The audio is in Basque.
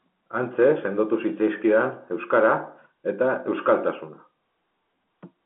Hantxe sendotu zitzaizkidan euskara eta euskaltasuna.